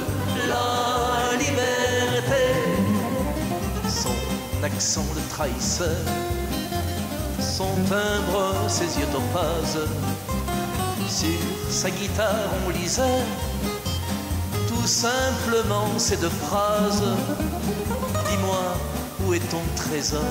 la liberté accent le trahissait, son timbre, ses yeux topazes. Sur sa guitare, on lisait tout simplement ces deux phrases. Dis-moi, où est ton trésor